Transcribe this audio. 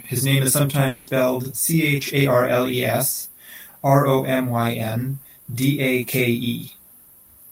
his name is sometimes spelled Charles Romyn Dake.